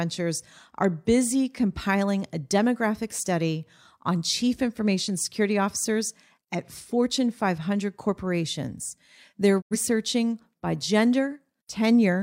Ventures are busy compiling a demographic study on chief information security officers at Fortune 500 corporations. They're researching by gender, tenure,